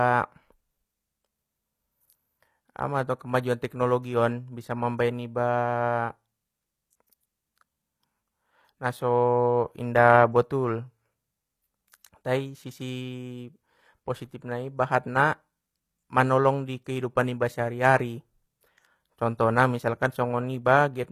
aha mattong kemajuan teknologi on bisa mambaen iba naso inda botul tai sisi positifnai bahatna manolong i kehidupan niba sehari hari! Contohna misalkan songon iba get